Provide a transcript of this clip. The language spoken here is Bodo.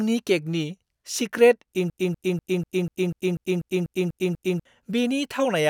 केकनि सिक्रेट बेनि थावनाया